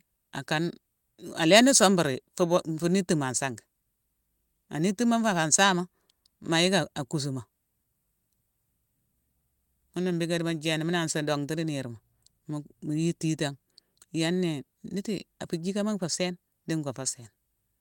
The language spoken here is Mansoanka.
a kane-n-aléni song beuri-fo-fu-timo an sangi. An ntitimo fa sangi saama ma yick a kusumo. Ghuna mbhiké jééna, mu nansi donghtu di niirma, mu-mu yititane: yéne né ndi ti fu jikama nfé sééne ndi ngo fé sééne.